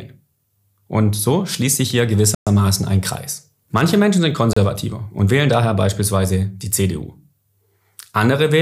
Und so schließt sich hier gewissermaßen ein Kreis. Manche Menschen sind konservativer und wählen daher beispielsweise die CDU. Andere